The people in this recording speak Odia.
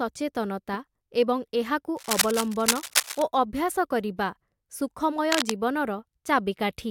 ସଚେତନତା ଏବଂ ଏହାକୁ ଅବଲମ୍ବନ ଓ ଅଭ୍ୟାସ କରିବା, ସୁଖମୟ ଜୀବନର ଚାବିକାଠି ।